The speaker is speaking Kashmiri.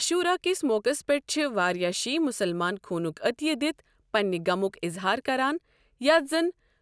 عاشورہ کِس موقعَس پیٛٹھ چھِ واریاہ شِیہ مسلمان خوٗنُک عطیہ دِتھ پننہِ غمُک اظہار کران، یَتھ زَن